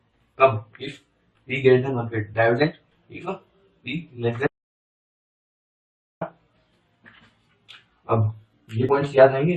कब if P greater than one पे divergent if P less then लेना अब ये पॉइंट्स तो याद रहेंगे